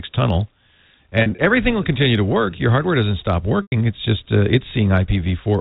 tunnel. And everything will continue to work. Your hardware doesn't stop working. It's just uh, it's seeing IPv4